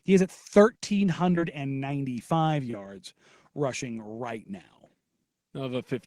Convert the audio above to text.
He is at 1395 yards rushing right now. Of a